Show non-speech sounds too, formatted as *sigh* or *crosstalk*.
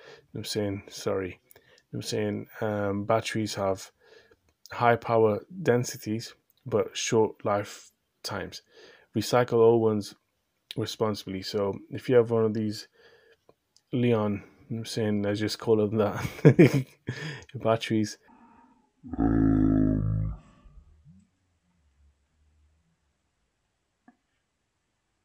I'm saying sorry. I'm saying um, batteries have high power densities but short life times. Recycle old ones responsibly. So if you have one of these Leon, I'm saying I just call them that *laughs* batteries. Um,